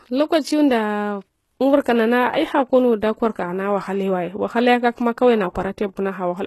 lokachi wunda unwurkanana ai hakonu dakor wahalaiwa wehalaya kakma krawai nakwarataya buna hawahalu